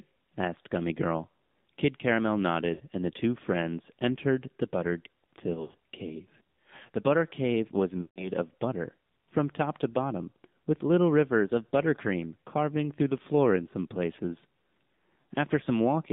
asked Gummy Girl. Kid Caramel nodded, and the two friends entered the buttered filled cave. The butter cave was of butter, from top to bottom, with little rivers of buttercream carving through the floor in some places. After some walking,